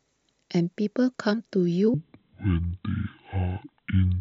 and people come to you when they are in